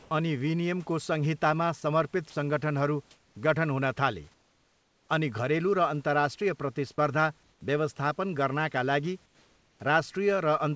अनि विनियमको संहितामा समर्पित सङ्गठनहरू गठन हुन थाले, अनि घरेलु र अन्तर्राष्ट्रिय प्रतिस्पर्धा व्यवस्थापन गर्नाका लागि राष्ट्रिय र